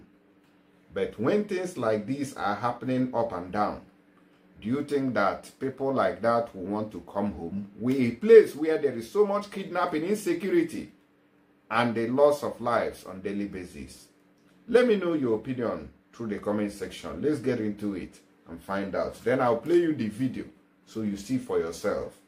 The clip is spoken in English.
But when things like these are happening up and down, do you think that people like that who want to come home? With a place where there is so much kidnapping, insecurity, and the loss of lives on daily basis. Let me know your opinion through the comment section. Let's get into it and find out. Then I'll play you the video so you see for yourself.